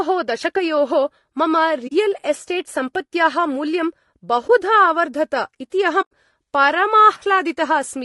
दशकयोः मम real estate सम्पत्त्याः मूल्यं बहुधा अवर्धत इति अहं परमाह्लादितः अस्मि।